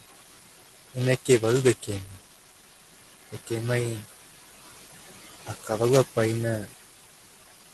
lau ekefa'au fekemai fekemai akafau fapaina